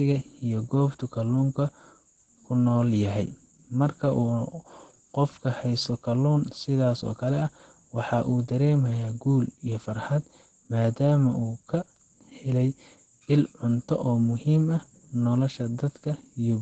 iyo goobta uu kalluunka ku nool yahay. Marka uu qofka haysto kalluun sidaas oo kale ah, waxa uu dareemayaa guul iyo farxad, maadaama uu ka helay il cunto oo muhiim u ah nolosha dadka iyo